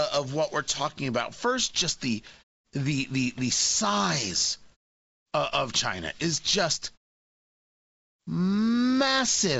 of what we're talking about. First, just the the the the size uh, of China is just massive.